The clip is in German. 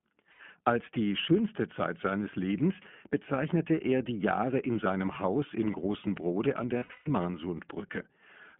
Als die schönste Zeit seines Lebens bezeichnete er die Jahre in seinem Haus in Großenbrode an der Fehmarnsundbrücke.